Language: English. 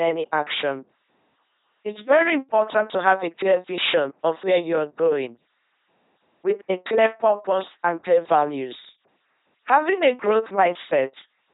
any action. It's very important to have a clear vision of where you are going with a clear purpose and clear values. Having a growth mindset